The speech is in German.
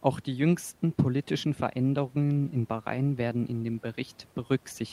Auch die jüngsten politischen Veränderungen in Bahrain werden in dem Bericht berücksichtigt.